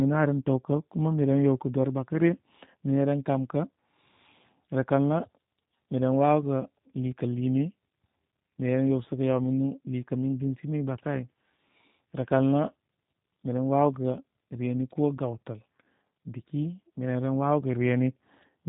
minu aren təwkə kuma mi ren yew kə dor gbakə aryə, mi reren kamkə. Rəkal nə, mi ren wawogə liikə iliini. Mi reren yewsəgə yaw minu liikə min gɨnsini gbakə áy. Rəkal nə, mi ren wawogə reni ko gaw təl, biki mi rerem wawogə reni